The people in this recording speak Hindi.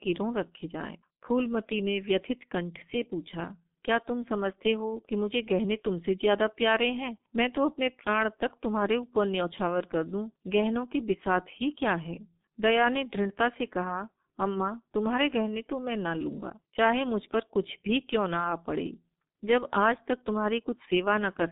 गिरों रखे जाएं। फूलमती ने व्यथित कंठ से पूछा क्या तुम समझते हो कि मुझे गहने तुमसे ज्यादा प्यारे हैं मैं तो अपने प्राण तक तुम्हारे ऊपर न्यौछावर कर दूं गहनों की बिसात ही क्या है दया ने दृढ़ता से कहा अम्मा तुम्हारे गहने तो मैं ना लूंगा चाहे मुझ पर कुछ भी क्यों ना आ पड़े जब आज तक तुम्हारी कुछ सेवा न कर